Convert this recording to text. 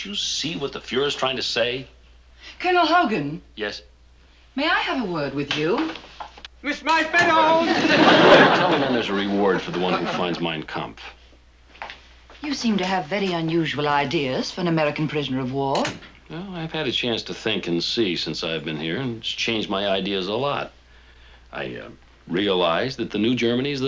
you see what the Fuhrer's trying to say? Colonel Hogan. Yes? May I have a word with you? Miss My Tell the man there's a reward for the one who finds Mein Kampf. You seem to have very unusual ideas for an American prisoner of war. Well, I've had a chance to think and see since I've been here, and it's changed my ideas a lot. I uh, realize that the new Germany is the